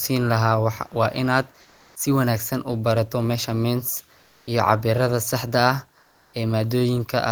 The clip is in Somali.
kusin laha waa in aad si wanagsan ubarato measurement iyo cabiradha saxda ah ee madoyinka